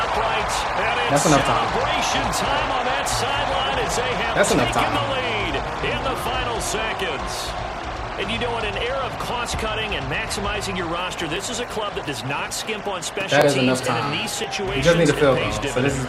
That's enough time. time on that That's enough time. The lead in the final seconds. And you know, in an era of cost cutting and maximizing your roster, this is a club that does not skimp on special that is teams. Enough time. in these situations, you just need a fill goal. So this is